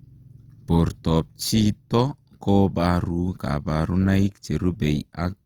Portoop chitoo kobaruu kabarunaik cherubei ak